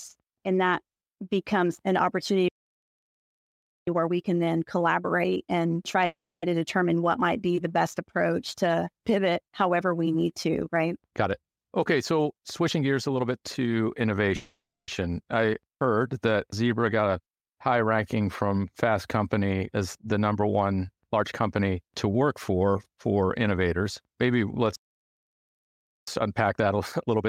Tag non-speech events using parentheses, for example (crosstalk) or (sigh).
And that becomes an opportunity where we can then collaborate and try to determine what might be the best approach to pivot however we need to, right? Got it. Okay, so switching gears a little bit to innovation. I heard that Zebra got a high ranking from Fast Company as the number one large company to work for for innovators. Maybe let's unpack that a (laughs) little bit, Deanna.